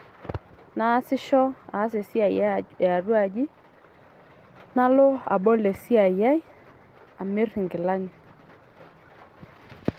naasisho aas esiai ai ee atua aji abol esiai ai amirr nkilani.